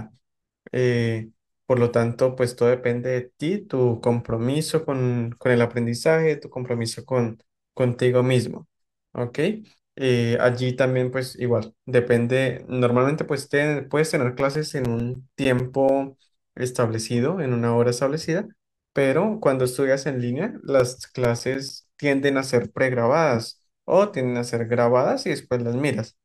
Eh, por lo tanto, pues todo depende de ti, tu compromiso con, con el aprendizaje, tu compromiso con contigo mismo, ¿ok? Eh, allí también, pues igual, depende, normalmente pues te- puedes tener clases en un tiempo establecido, en una hora establecida, pero cuando estudias en línea, las clases tienden a ser pregrabadas o tienden a ser grabadas y después las miras.